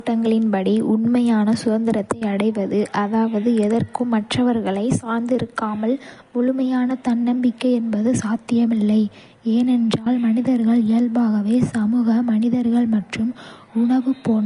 கண்ணோட்டங்களின்படி, உண்மையான சுதந்திரத்தை அடைவது, அதாவது எதற்கும் மற்றவர்களைச் சார்ந்திருக்காமல் முழுமையான தன்னம்பிக்கை என்பது சாத்தியமில்லை, ஏனென்றால் மனிதர்கள் இயல்பாகவே சமூக மனிதர்கள் மற்றும் உணவு போன்ற